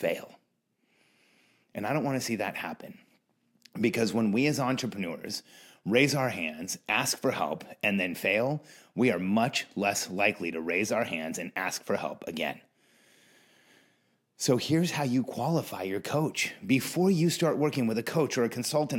fail. And I don't want to see that happen. Because when we as entrepreneurs raise our hands, ask for help, and then fail, we are much less likely to raise our hands and ask for help again. So here's how you qualify your coach. Before you start working with a coach or a consultant